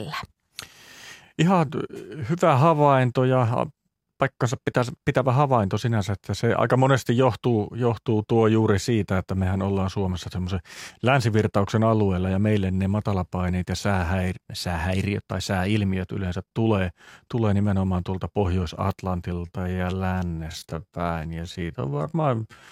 Ihan hyvä havainto ja paikkansa pitävä havainto sinänsä, että se aika monesti johtuu, johtuu tuo juuri siitä, että mehän ollaan Suomessa semmoisen länsivirtauksen alueella ja meille ne matalapaineet ja säähäir, säähäiriöt tai sääilmiöt yleensä tulee, tulee nimenomaan tuolta Pohjois-Atlantilta ja lännestä päin ja siitä on varmaan